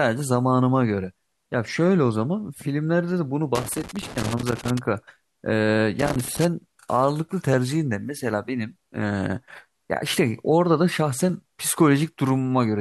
sadece zamanıma göre. Ya şöyle o zaman filmlerde de bunu bahsetmişken Hamza kanka eee, yani sen ağırlıklı tercihin ne? Mesela benim eee, ya işte orada da şahsen psikolojik durumuma göre